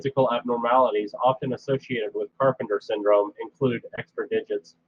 physical abnormalities often associated with Carpenter Syndrome include extra digits.